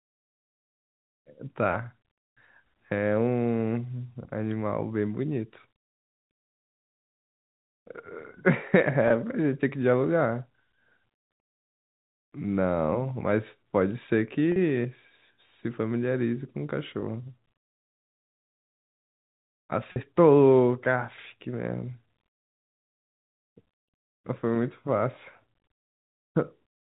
Tá, é um animal bem bonito. É, a gente tem que dialogar. Não, mas pode ser que se familiarize com o cachorro. Acertou, caf, que merda. Foi muito fácil.